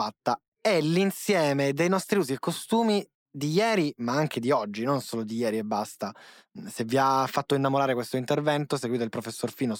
fatta è l'insieme dei nostri usi e costumi di ieri, ma anche di oggi, non solo di ieri e basta. Se vi ha fatto innamorare questo intervento, seguite il professor Fino